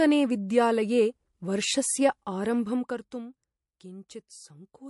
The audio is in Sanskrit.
विद्यालये वर्षस्य आरम्भं कर्तुं किञ्चित् सङ्कोचम्